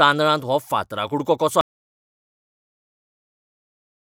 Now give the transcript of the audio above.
तांदळांत हो फातरा कुडको कसो